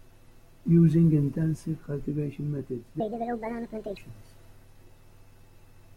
Using intensive cultivation methods, they developed banana plantations.